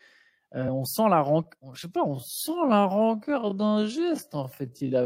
Euh, on sent la rancœur, sais pas, on sent la rancœur d'un geste en fait. Il